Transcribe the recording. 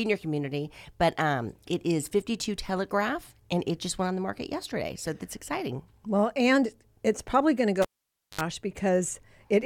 senior community, but um, it is 52 Telegraph and it just went on the market yesterday. So that's exciting. Well, and it's probably going to go cash because it